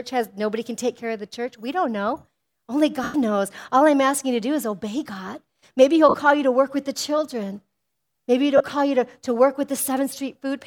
has, nobody can take care of the church. We don't know. Only God knows. All I'm asking you to do is obey God. Maybe He'll call you to work with the children. Maybe He'll call you to, to work with the 7th Street Food